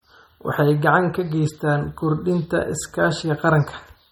Waxay gacan ka geystaan ??kordhinta iskaashiga qaranka.